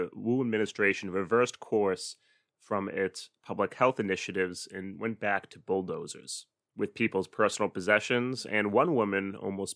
Wu administration reversed course from its public health initiatives and went back to bulldozers with people's personal possessions, and one woman almost